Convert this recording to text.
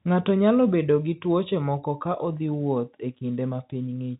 Ng'ato nyalo bedo gi tuoche moko ka odhi e wuoth e kinde ma piny ng'ich.